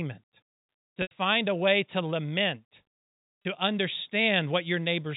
agreement, to find a way to lament, to understand what your neighbors